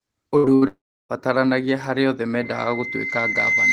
ũndũ ũrĩa wabataranagia harĩ arĩa othe mendaga gũtuĩka ngavana.